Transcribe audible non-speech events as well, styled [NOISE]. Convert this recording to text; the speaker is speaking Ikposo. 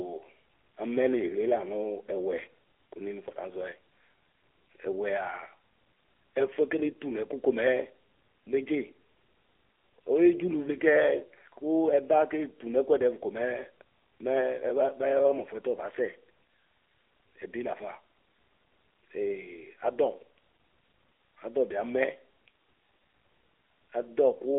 amɛ nɩɣlɩ lanu ɛwɛ kuni nufɔnaʒɔɛ. Ɛωɛaa ɛfuɛ kenetu nekʋ komɛɛ medze. Oedzuluvle kɛɛ kuu ɛba ketu nɛkʋɛdɩɛvʋ komɛ mɛmɛɛbamɛɛ ɛnɔfʋɛ tɔbasɛ, ɛɖi lafa. [HESITATION] adɔ, adɔ biamɛ. Adɔ kuu